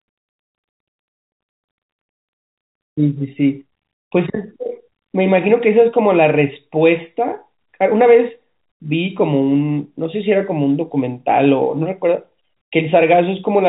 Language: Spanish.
Sí, sí, sí. Pues es que me imagino que esa es como la respuesta. Ah, Una vez vi como un, no sé si era como un documental o no recuerdo, que el sargazo es como la